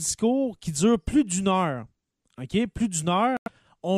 discours qui dure plus d'une heure, OK, plus d'une heure,